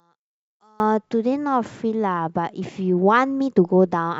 uh today not free lah but if you want me to go down